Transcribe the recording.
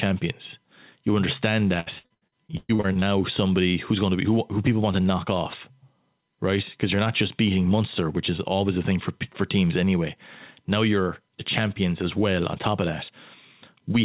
champions, you understand that you are now somebody who's going to be who, who people want to knock off, right? Because you're not just beating Munster, which is always a thing for for teams anyway. Now you're the champions as well. On top of that, we